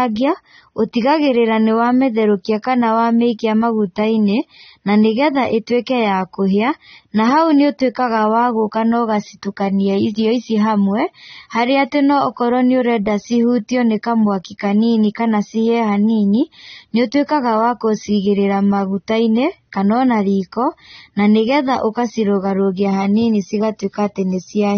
ũtigagĩrĩraga nĩ wa mĩtherũkia kana wamĩikia maguta-inĩ, na nĩgethaĩtuike ya kũhĩa. Na hau nĩ ũtuĩkaga wa gũka na ũgacitukania irio ici hamwe. Harĩa atĩ okorwo nĩ ũrenda cihutio nĩ kamwaki kanini kana cihĩe hanini, nĩũtuĩkaga wa gũciigĩrĩra maguta-inĩ, kana ona riko, nanĩgetha ũgacirũgarũgia hanini cigatuĩka atĩ nĩciahĩa.